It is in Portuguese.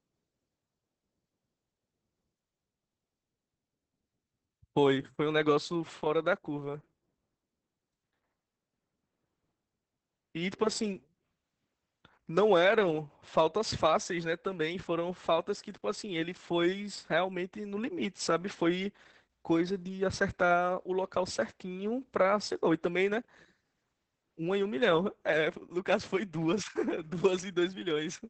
Foi. Foi um negócio fora da curva. E, tipo assim, não eram faltas fáceis, né? Também foram faltas que, tipo assim, ele foi realmente no limite, sabe? Foi coisa de acertar o local certinho pra ser gol. E também, né? Um em um milhão. É, no caso foi duas. Duas em dois milhões.